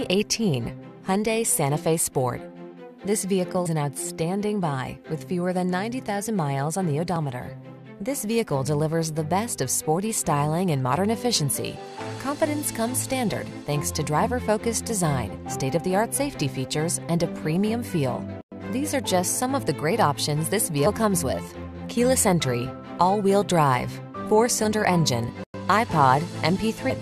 2018 Hyundai Santa Fe Sport. This vehicle is an outstanding buy with fewer than 90,000 miles on the odometer. This vehicle delivers the best of sporty styling and modern efficiency. Confidence comes standard thanks to driver-focused design, state-of-the-art safety features, and a premium feel. These are just some of the great options this vehicle comes with. Keyless entry, all-wheel drive, four-cylinder engine, iPod, MP3